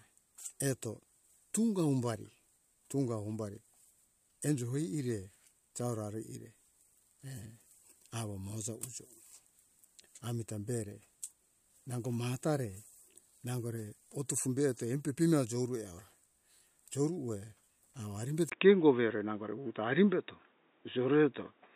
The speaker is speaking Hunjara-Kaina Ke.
eto tunga umbari tunga umbari enjo oi ire jau rare ire err awo moza ujo re amita bere nango maha tare nangore potufu be te em pepemie jourue aura joru we awa arimbeto ke ingovere nangore uta arimbeto jorere eto